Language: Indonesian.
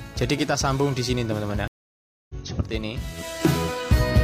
jadi kita sambung di sini teman-teman seperti ini